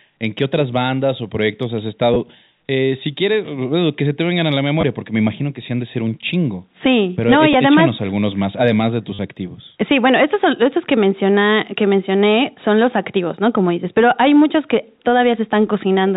en qué otras bandas o proyectos has estado. Eh, si quieres, que se te vengan a la memoria, porque me imagino que sí han de ser un chingo. Sí, pero no, y algunos más, además de tus activos. Sí, bueno, estos, son, estos que, menciona, que mencioné son los activos, ¿no? Como dices, pero hay muchos que todavía se están cocinando